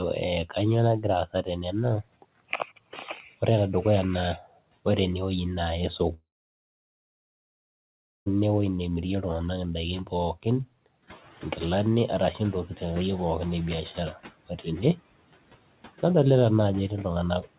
eh kanyio nagira aasa tene naa ore enedukuya naa ore enewueji naa esokoni newueji nemirie iltung'anak indaikin pookin inkilani arashu intokitin akeyie pooki e biashara otene nadolita naa ajo etii iltung'anak